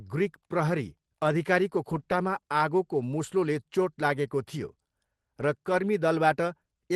Greek प्रहरी अधिकारीको खुट्टामा आगोको मुस्लोले चोट लागेको थियो, र कर्मी दलबाट